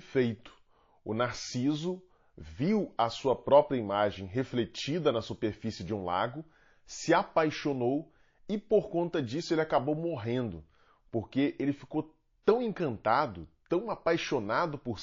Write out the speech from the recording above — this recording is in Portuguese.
feito. O Narciso viu a sua própria imagem refletida na superfície de um lago, se apaixonou e por conta disso ele acabou morrendo, porque ele ficou tão encantado, tão apaixonado por